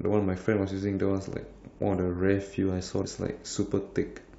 the one my friend was using that one was like one of the rare few I saw that's like super thick